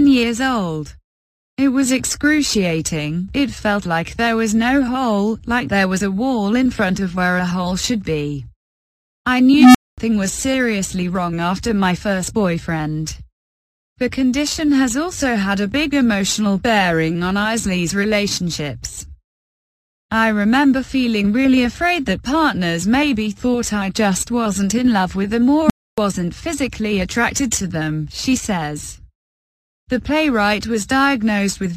years old. It was excruciating, it felt like there was no hole, like there was a wall in front of where a hole should be. I knew something was seriously wrong after my first boyfriend. The condition has also had a big emotional bearing on Isley's relationships. I remember feeling really afraid that partners maybe thought I just wasn't in love with them or wasn't physically attracted to them, she says. The playwright was diagnosed with